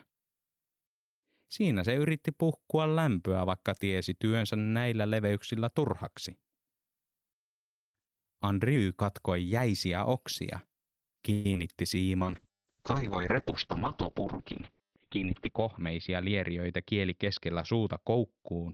Siinä se yritti puhkua lämpöä, vaikka tiesi työnsä näillä leveyksillä turhaksi. Andry katkoi jäisiä oksia, kiinnitti siiman, kaivoi repusta matopurkin, kiinnitti kohmeisia lieriöitä kieli keskellä suuta koukkuun